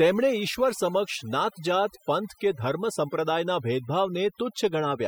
તેમણે ઈશ્વર સમક્ષ નાતજાત પંથ કે ધર્મ સંપ્રદાયના ભેદભાવને તુચ્છ ગણાવ્યા.